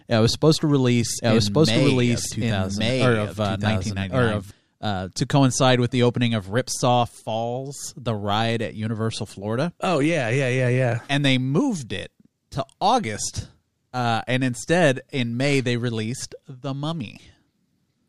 It was supposed to release in May of 2000 or of uh, 1999. Uh, to coincide with the opening of Ripsaw Falls, the ride at Universal Florida. Oh yeah, yeah, yeah, yeah. And they moved it to August, uh, and instead in May they released The Mummy.